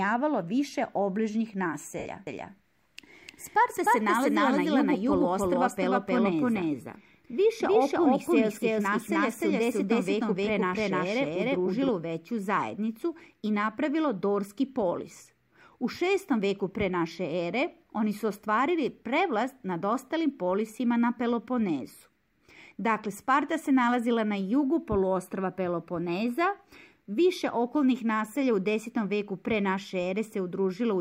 ujedinjavalo više obližnjih naselja. Sparta se nalazila na jugu poluostrva Peloponeza – Više okolnih seoskih naselja se u 10. veku pre naše ere udružilo u veću zajednicu i napravilo Dorski polis. U 6. veku pre naše ere oni su ostvarili prevlast nad ostalim polisima na Peloponezu. Dakle, Sparta se nalazila na jugu poluostrava Peloponeza, Više okolnih naselja u 10. veku pre naše ere se udružilo u